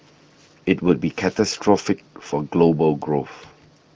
it would be catastrophic for global growth